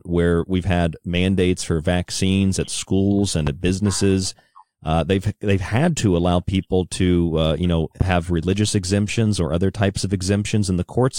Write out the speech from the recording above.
where we've had mandates for vaccines at schools and at businesses. Uh, they've they've had to allow people to uh, you know have religious exemptions or other types of exemptions, and the courts